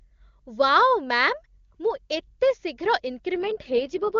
Wow, ma'am! ମୁଁ ଏତେ ଶୀଘ୍ର ଇନ୍‌କ୍ରିମେଣ୍ଟ୍ ହେଇଯିବ